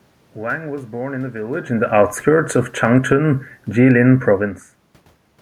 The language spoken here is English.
Wang was born in a village in the outskirts of Changchun, Jilin Province.